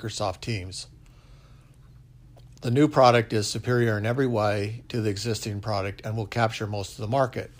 Microsoft Teams. The new product is superior in every way to the existing product and will capture most of the market.